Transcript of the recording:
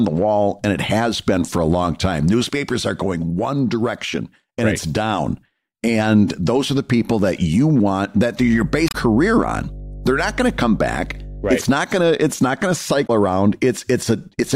the wall and it has been for a long time. Newspapers are going one direction and right. it's down. And those are the people that you want that you're basing career on. They're not going to come back. Right. It's not going to it's not going to cycle around. It's it's a it's